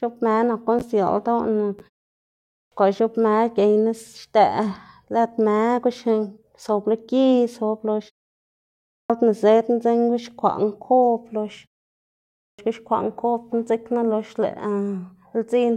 x̱oꞌb më nak guꞌn sdziaꞌl ldoꞌná, c̲h̲ixkwaꞌ x̱oꞌb më gey nis xdëꞌ lëd më sob lo gi sob, lox kald nizëd knu dzekna x̱ixkwaꞌ nkob lox guxkwaꞌ nkob knu dzekna, lox lëꞌ ldzin